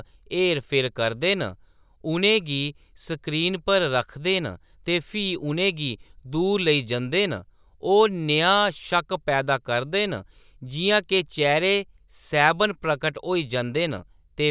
हेर-फेर करदे न, उʼनें गी स्क्रीन पर रखदे न ते फ्ही उʼनें गी दूर लेई जंदे न, ओह्‌‌ नेहा शक्क पैदा करदे न जिʼयां के चेह्‌रे सैह्‌‌‌बन प्रकट होई जंदे न ते